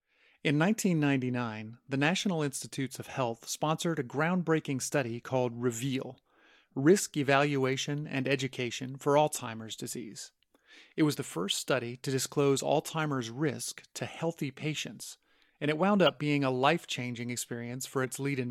In 1999, the National Institutes of Health sponsored a groundbreaking study called REVEAL Risk Evaluation and Education for Alzheimer's Disease. It was the first study to disclose Alzheimer's risk to healthy patients, and it wound up being a life changing experience for its lead